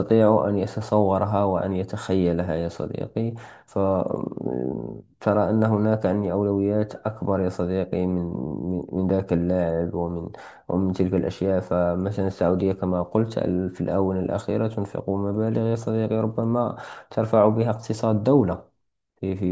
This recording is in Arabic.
يستطيع أن يتصورها وأن يتخيلها يا صديقي فترى أن هناك يعني أولويات أكبر يا صديقي من من من ذاك اللاعب ومن ومن تلك الأشياء فمثلا السعودية كما قلت ال- في الآونة الأخيرة تنفق مبالغ يا صديقي ربما ترفع بها اقتصاد دولة في في